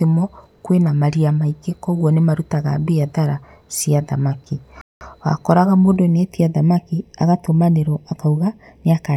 gĩthumo kwĩna maria maingĩ koguo nĩ marutaga biacara cia thamaki. Wakoraga mũndũ nĩetia thamaki, agatũmanĩrwo akauga nĩ akaneana